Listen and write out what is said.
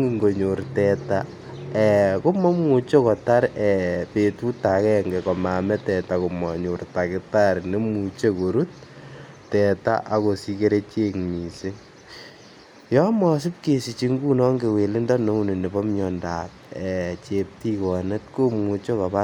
ngo nyor teta ko momuche kotar ee betut angenge koma mee teta kot komonyor takitari nemuche korut teta akosich kerichek missing. Yon mosip kesich ngunon kewelindo ne uni nebo miondap ee cheptigonet komuche kobar